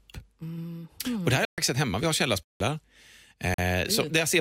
Mm. Och Det här har faktiskt sett hemma. Vi har källarspindlar. Eh, som, mm. där jag ser